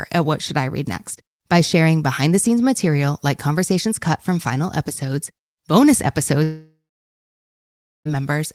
at What Should I Read Next by sharing behind the scenes material like conversations cut from final episodes, bonus episodes members,